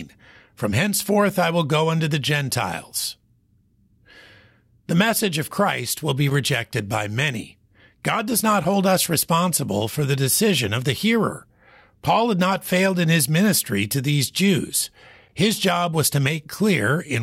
From henceforth I will go unto the Gentiles. The message of Christ will be rejected by many. God does not hold us responsible for the decision of the hearer. Paul had not failed in his ministry to these Jews. His job was to make clear, in